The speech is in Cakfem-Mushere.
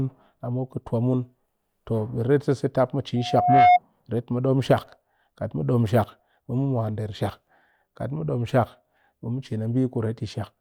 a mop ki tuwa mun to be ret sese tap mu chi shak muw kat